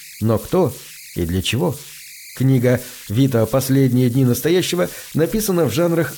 Но кто и для чего? Книга «Вита. Последние дни настоящего» написана в жанрах